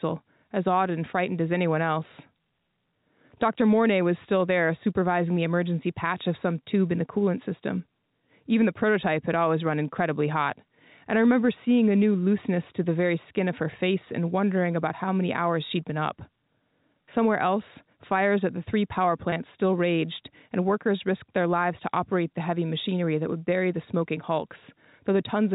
as awed and frightened as anyone else. Dr. Mornay was still there, supervising the emergency patch of some tube in the coolant system. Even the prototype had always run incredibly hot, and I remember seeing a new looseness to the very skin of her face and wondering about how many hours she'd been up. Somewhere else, Fires at the three power plants still raged, and workers risked their lives to operate the heavy machinery that would bury the smoking hulks, though the tons